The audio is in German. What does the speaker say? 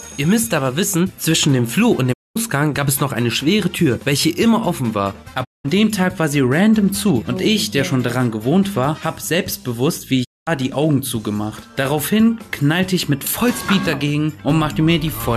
Ihr müsst aber wissen, zwischen dem Flur und Ausgang gab es noch eine schwere Tür, welche immer offen war. Aber dem Tag war sie random zu und ich, der schon daran gewohnt war, hab selbstbewusst, wie war, die Augen zugemacht. Daraufhin knallte ich mit Vollspeed dagegen und machte mir die